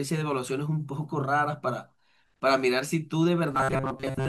especies de evaluaciones un poco raras para, para mirar si tú de verdad te apropiaste del